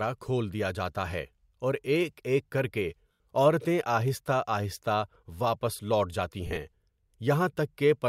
کھول دیا جاتا ہے اور ایک ایک کر کے، عورتیں آہستہ آہستہ واپس لوٹ جاتی ہیں، یہاں تک کہ